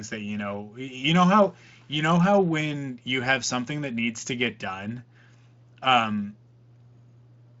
that you know you know how you know how when you have something that needs to get done um